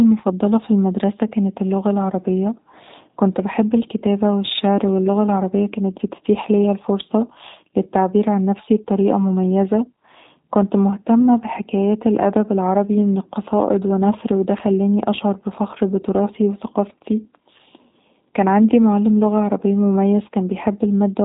المفضلة في المدرسة كانت اللغة العربية، كنت بحب الكتابة والشعر، واللغة العربية كانت بتتيح ليا الفرصة للتعبير عن نفسي بطريقة مميزة. كنت مهتمه بحكايات الأدب العربي، من قصائد ونثر، وده خلاني أشعر بفخر بتراثي وثقافتي. كان عندي معلم لغة عربية مميز، كان بيحب المادة